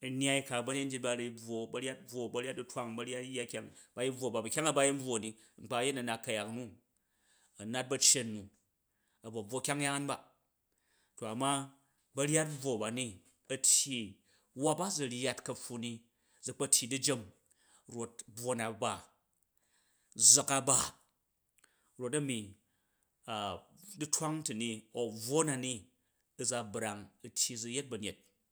nnyai ka ba̱nyet nyit ba̱ a̱ ru bvwo ba̱ryyat bvwo ba̱yyat ḏlwang ba yin bvwa ba, bu̱ kipinga ba̱ yin bvwo ni ayin a̱ nat ku̱yaknu a̱ nat ba̱ccen nu, a bvo bvwo kyang yaan ba, to ana ba̱nyyat bro bomi a̱ tyi wap a̱ zu ryyat ka̱pffun ni zu kpa tyyi is diyem rot bvwo na ba zzak a̱ ba rot a̱mi du̱twang tini au bvwo na̱ni za brang u̱ tyyi zu̱ yet ba̱nyet